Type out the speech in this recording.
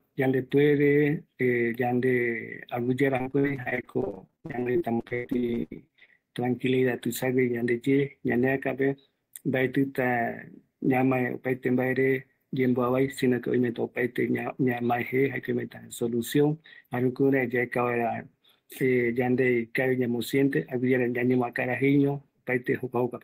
mbae, aguiyeara jaeko anita ñanoi yembambekoreta, oimeta mbiaguaju ñanoi